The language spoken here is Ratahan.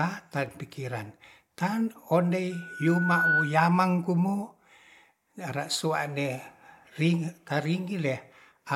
ta pikiran tan ondei yuma woyamang kumo ara sua'ne ringe karingi le